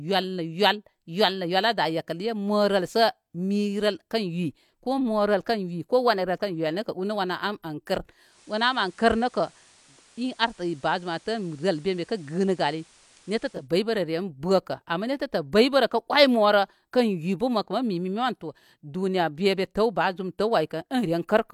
wəl nə wəl, wəl nə wəl a da yakə re mo rələsə mi rəl kən yu, ko mo rəl kən yu, ko wanə rəl kən yu an nə kə ur nə wanə an an kər. Wanə am an kər nəkə ɨn artə bazum antə in bekə gənəgə ay nettətə bəy bərə ren bəkə. Ama nettə tə bəy bərə kə oymə rə kən yi bə mokə mə mi min mən tó duniya be be təw ba zum təw aykə in re kərkə.